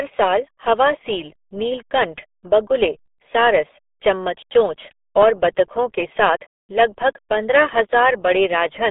साल हवासील, नीलकंठ, बगुले, सारस, चम्मचचोंच और बतखों के साथ लगभग पंद्रह हजार बड़े राजहंस